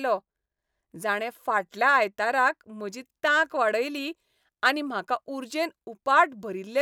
केलो, जाणें फाटल्या आयताराक म्हजी तांक वाडयली आनी म्हाका उर्जेन उपाट भरिल्लेवरी